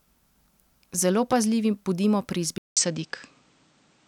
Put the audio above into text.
Zelo pazljivi bodimo pri izbiri sadik.